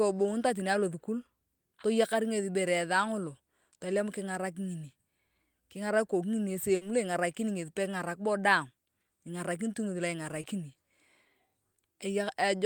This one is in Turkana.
teni ibuunitae alothukul toyokar ibore tolem kingaraki ngini kingarak ikoku ngini esehemu loaing’rakini ngeth pe king’arak bo daang ingarakin tu ngeth lo engarakin eyaaa